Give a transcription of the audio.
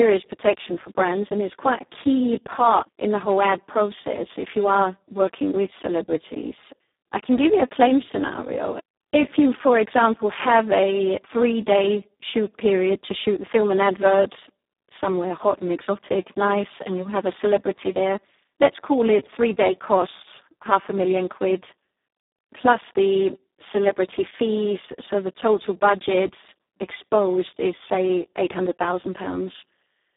serious protection for brands and is quite a key part in the whole ad process if you are working with celebrities. I can give you a claim scenario. If you, for example, have a three day shoot period to shoot and film an advert somewhere hot and exotic, nice, and you have a celebrity there, let's call it three day costs, half a million quid plus the celebrity fees. So the total budget exposed is, say, £800,000.